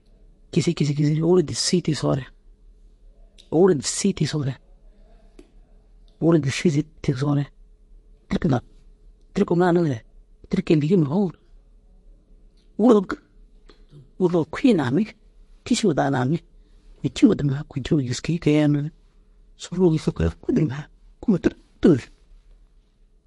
kisii kisii kisiiree ôwura disii tigisoore ôwura dissii tigisoore ôwura disii zitke tigisoore tirki nak. Tirki mura hananiŋi tirki lîgema foro kui nammi kišima daa nammi kûncima daa nak kûncimar gîskei kei a unnu suruu gii foki koma tûruzir